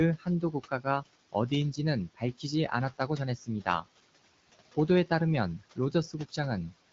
한두 국가가 어디인지는 밝히지 않았다고 전했습니다. 보도에 따르면 로저스 국장은